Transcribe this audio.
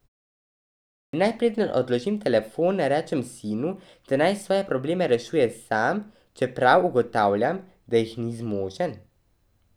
naj, preden odložim telefon, rečem sinu, da naj svoje probleme rešuje sam, čeprav ugotavljam, da jih ni zmožen.